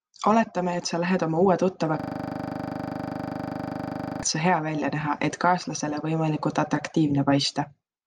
Oletame, et sa lähed oma uue tuttavaga tahad sa hea välja näha, et kaaslasele võimalikult atraktiivne paista.